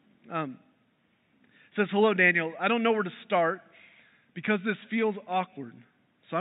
Um, it says, Hello, Daniel. I don't know where to start because this feels awkward. So